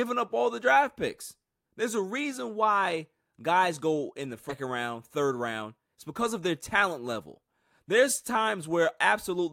given up all the draft picks. There's a reason why guys go in the first second round, third round. It's because of their talent level. There's times where absolutely